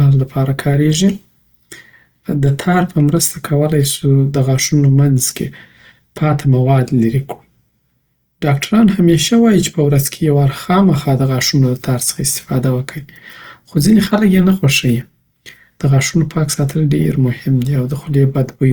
دپاره کاریږی دتار په مرسته کولای سو د غاښونو منځ کی پاتی مواد لری کړو ډاکتران همیشه وایی چی په ورځ کی یو وار خامخا دغاشونو دتار څخه استفاده وکړی خو ځینی خلک یی نه خوښیی دغاښونو پاک ساتل ډيره مهم دی او دخولی بد بوی